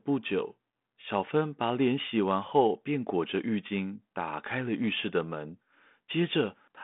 不久，小芬把脸洗完后便裹着浴巾打开了浴室的门，接着